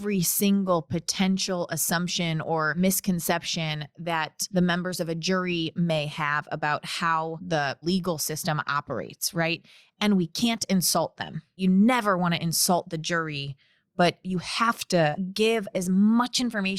single potential assumption or misconception that the members of a jury may have about how the legal system operates, right? And we can't insult them. You never want to insult the jury but you have to give as much information